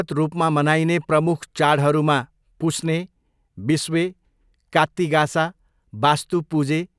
रूपमा मनाइने प्रमुख चाडहरूमा पुस्ने, बिस्वे, कात्ती गासा, बास्तु पुजे